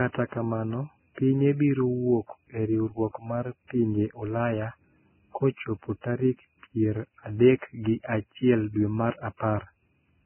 Kata kamano pinye biro wuok e riwruok mar pinje ulaya (EU) kochopo tarik pier adek gi achiel dwe mar apar